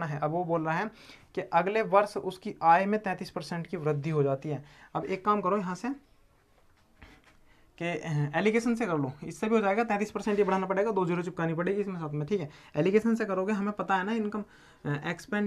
है अब वो बोल रहा है कि अगले वर्ष उसकी आय में तैंतीस परसेंट की वृद्धि हो जाती है अब एक काम करो यहाँ से कि एलिगेशन से कर लो इससे भी हो जाएगा तैंतीस परसेंट ये बढ़ाना पड़ेगा दो जीरो चिपकानी पड़ेगी इसमें साथ में ठीक है एलिगेशन से करोगे हमें पता है ना इनकम एक्सपेंडिचर